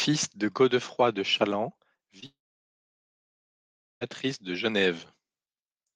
Fils de Godefroi de Challant vicomte Béatrice de Genève.